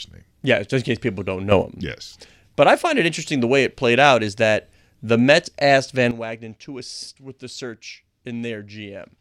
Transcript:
name. Yeah, just in case people don't know him. Yes. But I find it interesting the way it played out is that the Mets asked Van Wagner to assist with the search in their GM